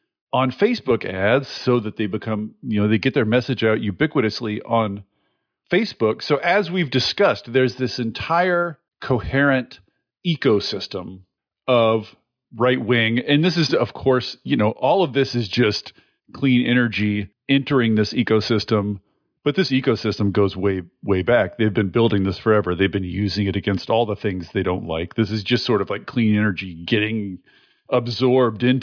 on Facebook ads so that they become, you know, they get their message out ubiquitously on Facebook. So as we've discussed, there's this entire coherent ecosystem of right wing. And this is, of course, you know, all of this is just clean energy entering this ecosystem. But this ecosystem goes way, way back. They've been building this forever. They've been using it against all the things they don't like. This is just sort of like clean energy getting absorbed into